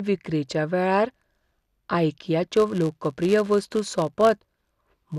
विक्रेच्या वेळार आयकियाच्यो लोकप्रीय वस्तू सोंपत